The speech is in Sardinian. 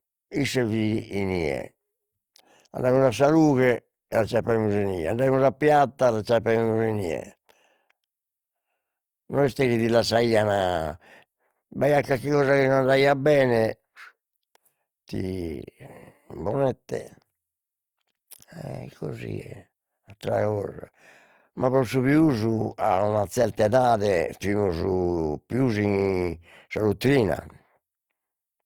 isse fit inie, andaimus a sa Rughe e l'acciappaimus inie, andaimus a piatta l'acciappaimus inie, no est chi ti lassaian, b'aiat calchi cosa chi no andaiat bene ti bonette, e così e attera cosa, ma pro su pius a una zelta edade fimus pius in sa lutrina